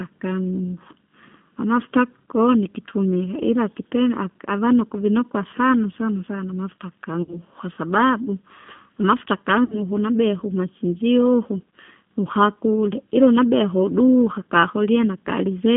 kang'uhu, amafuta koni kitumia ila kipena aka- avanu ukuvinukwa sana sana sana amafuta akang'uhu kwasababu, amafuta kang'uku nabeha kumachinjio uhu, uhakule. Ila unabea kuduha kakorie na karizeti,